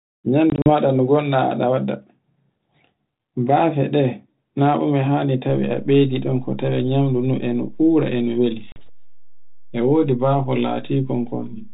Erenen nden dulluji meɗen bin autireje meɗen nafaje ɗe aweten. Kayno lati e wawi waɗugo to darake kantan fere mun no ira nyan dulluji labi tati biyen jomni maro, maro a wawi waɗugo ɗum maro wisiwisi ngel. A wai waɗir goy wonmi